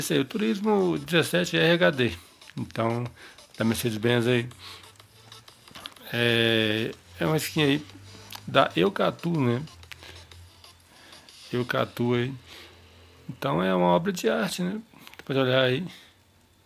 Esse aí, o turismo 17 RHD Então, da Mercedes-Benz aí é, é uma skin aí da Eucatu né eu Catu aí. Então é uma obra de arte, né? Pode olhar aí.